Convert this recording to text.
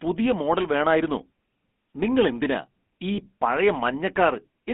പുതിയ മോഡൽ വേണായിരുന്നു. നിങ്ങൾ എന്തിനാ ഈ പഴയ മഞ്ഞ കാർ